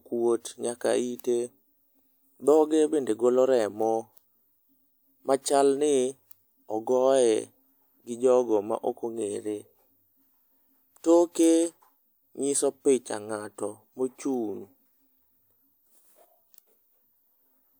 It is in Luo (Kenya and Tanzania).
okuot nyaka ite, dhoge bende golo remo. Machal ni ogoye gi jogo ma ok ong'ere . Toke nyiso picha ng'ato mochung'